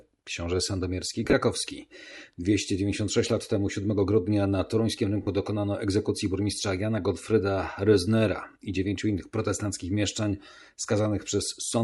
książę Sandomierski Krakowski. 296 lat temu, 7 grudnia, na toruńskim rynku dokonano egzekucji burmistrza Jana Gottfrieda Reznera i dziewięciu innych protestanckich mieszczań skazanych przez sąd